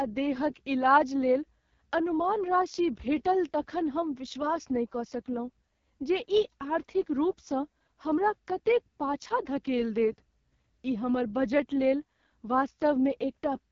देहक इलाज लेल अनुमान राशि भेटल तखन हम विश्वास नहि कऽ सकलहुँ जे ई आर्थिक रूपसँ हमरा कतेक पाछाँ धकेल देत। ई हमर बजटलेल वास्तवमे एकटा